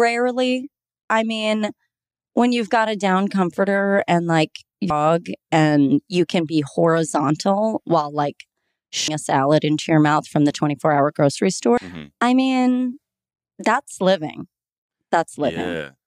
Rarely. I mean, when you've got a down comforter and like your dog and you can be horizontal while like shoveling a salad into your mouth from the 24 hour grocery store. Mm-hmm. I mean, that's living. That's living. Yeah.